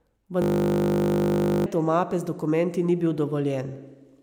Vendar v mape z dokumenti ni bil dovoljen.